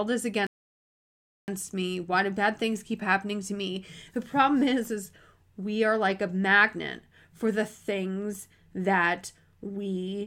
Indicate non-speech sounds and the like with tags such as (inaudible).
is against me. Why do bad things keep happening to me? The problem (laughs) is, is we are like a magnet for the things that we